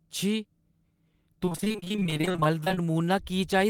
छी। तुसें गी मेरे मल दा नमूना की